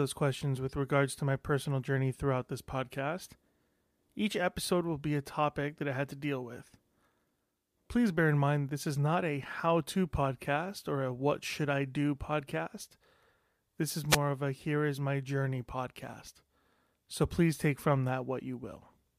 those questions with regards to my personal journey throughout this podcast. Each episode will be a topic that I had to deal with. Please bear in mind this is not a how to podcast or a what should I do podcast. This is more of a here is my journey podcast. So please take from that what you will.